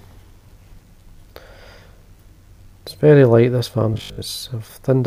It's very light this varnish, it's, I've thinned